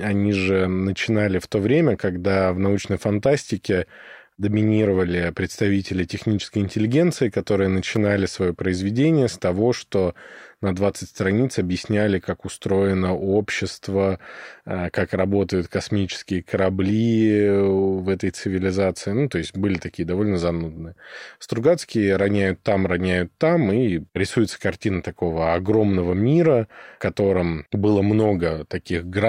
они же начинали в то время, когда в научной фантастике доминировали представители технической интеллигенции, которые начинали свое произведение с того, что на 20 страниц объясняли, как устроено общество, э, как работают космические корабли э, в этой цивилизации. Ну, то есть были такие довольно занудные. Стругацкие роняют там, роняют там, и рисуется картина такого огромного мира, в котором было много таких